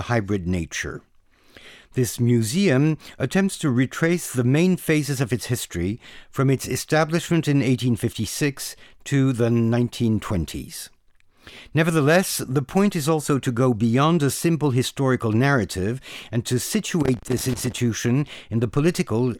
hybrid nature. This museum attempts to retrace the main phases of its history from its establishment in 1856 to the 1920s. Nevertheless, the point is also to go beyond a simple historical narrative and to situate this institution in the political,